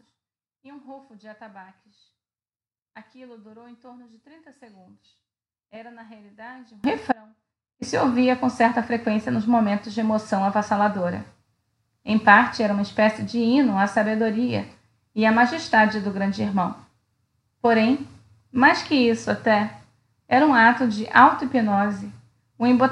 e um rufo de atabaques. Aquilo durou em torno de 30 segundos. Era, na realidade, um refrão que se ouvia com certa frequência nos momentos de emoção avassaladora. Em parte, era uma espécie de hino à sabedoria e à majestade do grande irmão. Porém, mais que isso, até, era um ato de auto-hipnose, um